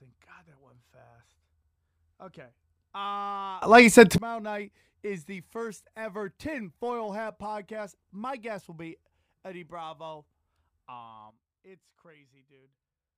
thing. God, that went fast. Okay. Uh, like I said, tomorrow night is the first ever Tin Foil Hat podcast. My guest will be Eddie Bravo. Um, it's crazy, dude.